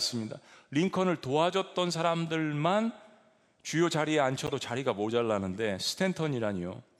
났습니다. 링컨을 도와줬던 사람들만 주요 자리에 앉혀도 자리가 모자라는데 스탠턴이라니요.